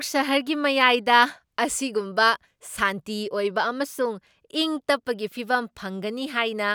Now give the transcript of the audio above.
ꯁꯍꯔꯒꯤ ꯃꯌꯥꯏꯗ ꯑꯁꯤꯒꯨꯝꯕ ꯁꯥꯟꯇꯤ ꯑꯣꯏꯕ ꯑꯃꯁꯨꯡ ꯏꯪ ꯇꯞꯄꯒꯤ ꯐꯤꯕꯝ ꯐꯪꯒꯅꯤ ꯍꯥꯏꯅ